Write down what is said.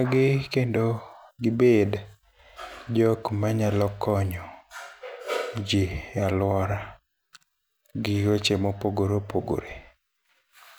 kendo gibed jok manyalo konyoji e aluora gi weche ma opogore opogore.